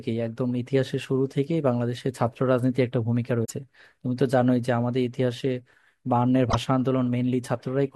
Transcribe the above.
থেকেই একদম ইতিহাসের শুরু থেকেই বাংলাদেশে ছাত্র রাজনীতি একটা ভূমিকা রয়েছে তুমি তো জানোই যে আমাদের ইতিহাসে বায়ান্নের ভাষা আন্দোলন মেইনলি ছাত্ররাই